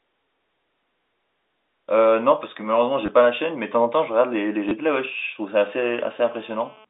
Euh, non, parce que malheureusement, j'ai pas la chaîne, mais de temps en temps, je regarde les, les replays, ouais, je trouve ça assez, assez impressionnant.